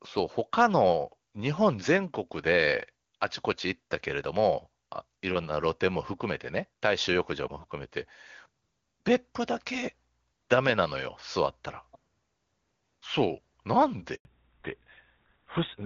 そう、他の日本全国であちこち行ったけれども、あ、いろんな露店も含めてね、大衆浴場も含めて、別府だけダメなのよ、座ったら。そう、なんでって、不思、